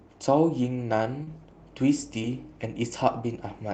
Zhou Ying NAN Twisstii and Ishak Bin Ahmad